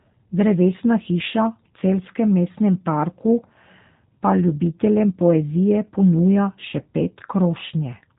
Drevesna hiša v celjskem mestnem parku pa ljubiteljem poezije ponuja Šepet krošnje.